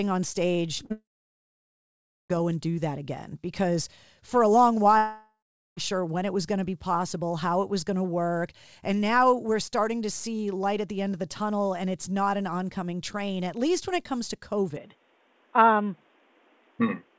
on stage, when go and do that again, because for a long while, sure when it was going to be possible, how it was going to work. And now we're starting to see light at the end of the tunnel, and it's not an oncoming train, at least when it comes to COVID. Um, hmm.